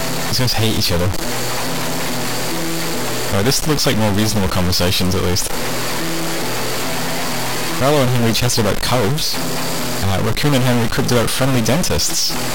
These guys hate each other. Alright, this looks like more reasonable conversations, at least. Carlo and Henry chatted about coves. Uh, Raccoon and Henry quipped about friendly dentists.